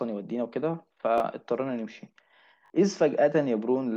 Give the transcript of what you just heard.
يودينا وكده فاضطرينا نمشي اذ فجاه يا برو